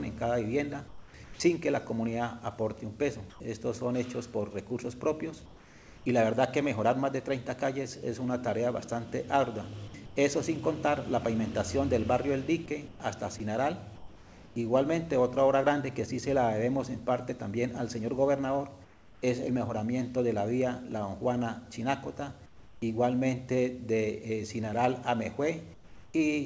en cada vivienda, sin que la comunidad aporte un peso. Estos son hechos por recursos propios y la verdad que mejorar más de 30 calles es una tarea bastante ardua. Eso sin contar la pavimentación del barrio El Dique hasta Sinaral, Igualmente, otra obra grande que sí se la debemos en parte también al señor gobernador es el mejoramiento de la vía La Don Juana Chinácota, igualmente de Sinaral eh, a y,